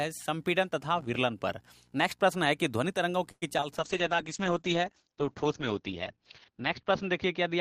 है संपीडन तथा विरलन पर नेक्स्ट प्रश्न है कि ध्वनि तरंगों की चाल सबसे ज़्यादा किसमें होती है तो ठोस में होती है नेक्स्ट प्रश्न देखिए क्या